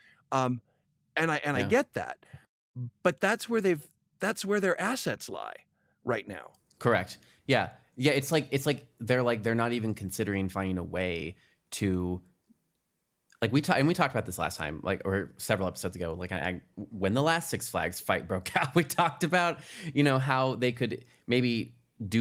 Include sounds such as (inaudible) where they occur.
Um, and I and yeah. I get that, but that's where they've that's where their assets lie right now. Correct. Yeah. Yeah. It's like it's like they're like they're not even considering finding a way to like we talked and we talked about this last time, like or several episodes ago. Like I, I, when the last Six Flags fight broke (laughs) out, we talked about you know how they could maybe do